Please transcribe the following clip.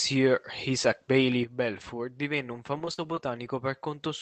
sir Isaac Bayley Balfour, divenne un famoso botanico per conto suo.